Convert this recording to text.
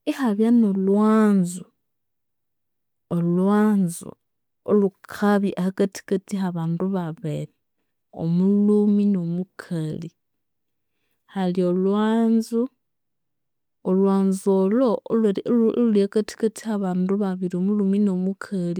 ihabya nolhwanzu, olhwanzu olhukabya ahakathikathi akabandu babiri, omulhume nomukali. Hali olhwanzu, olhwanzu olho olhu olhuli ahakathikathi komulhume numukali